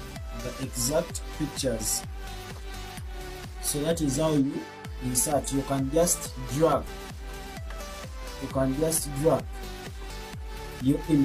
the exact pictures so that is how you insert you can just drag you can just drag your